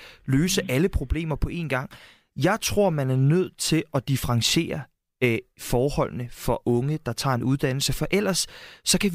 løse alle problemer på én gang. Jeg tror, man er nødt til at differentiere øh, forholdene for unge, der tager en uddannelse, for ellers så kan